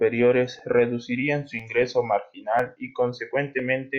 superiores reducirían su ingreso marginal y, consecuentemente,